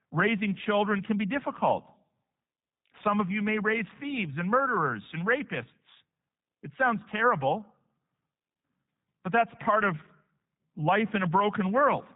Raising children can be difficult. Some of you may raise thieves and murderers and rapists. It sounds terrible, but that's part of life in a broken world.